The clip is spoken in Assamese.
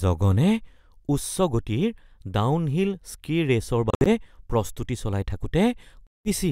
জগনে উচ্চ গতিৰ ডাউনহিল স্কি-ৰেচৰ বাবে প্ৰস্তুতি চলাই থাকোঁতে কঁপিছিল